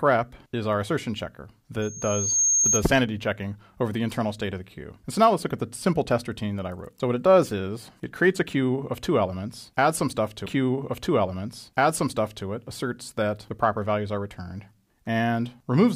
rep is our assertion checker that does that does sanity checking over the internal state of the queue. And so now let's look at the simple test routine that I wrote. So what it does is it creates a queue of two elements, adds some stuff to it, asserts that the proper values are returned, and removes